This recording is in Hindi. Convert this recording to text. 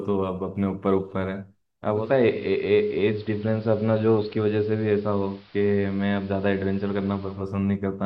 तो अब अपने ऊपर ऊपर है अब हो सकता है एज डिफरेंस अपना जो उसकी वजह से भी ऐसा हो कि मैं अब ज्यादा एडवेंचर करना पसंद नहीं करता